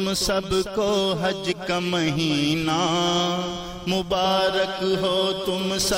सबको हज का महीना मुबारक हो तुम